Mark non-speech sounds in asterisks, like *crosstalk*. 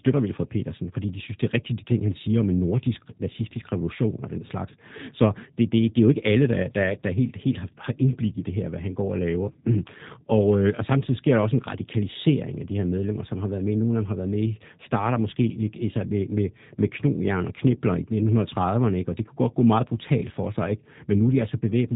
støtter Wilfred Petersen, fordi de synes, det er rigtigt de ting, han siger om en nordisk nazistisk revolution og den slags. Så det, det, det er jo ikke alle, der, der, der helt, helt har, har indblik i det her, hvad han går og laver. *clears throat* Og, øh, og samtidig sker der også en radikalisering af de her medlemmer, som har været med, nogle af dem har været med, starter måske ikke, altså med, med, med knogjern og knibler i 1930'erne, ikke? og det kunne godt gå meget brutalt for sig, ikke? men nu er de altså bevæbnet